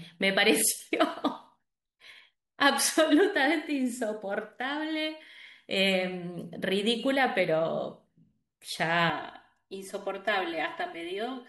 me pareció. absolutamente insoportable, eh, ridícula, pero ya insoportable. Hasta me dio,